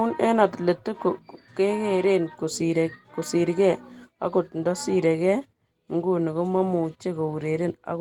eng Atletico kegeren kosirge okot indosirege inguni komomuche koureren okoi